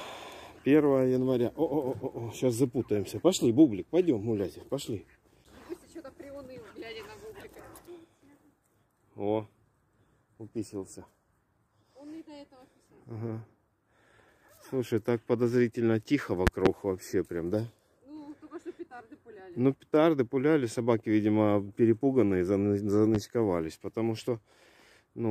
1 января. О, о, о, о, сейчас запутаемся. Пошли, бублик, пойдем гулять, пошли. Пусть что-то приуныл, глядя на бублика. О, уписился. Он и до этого писал. Ага. Слушай, так подозрительно тихо вокруг вообще прям, да? Ну, только что петарды пуляли. Ну, петарды пуляли, собаки, видимо, перепуганные, занычковались, потому что,